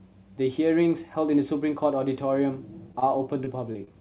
the hearings held in The Supreme Court auditorium are open to public